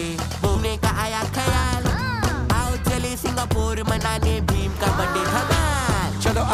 Bore घूमने का आया ख्याल हाँ। आओ चले सिंगापुर मनाने भीम का बर्थडे चलो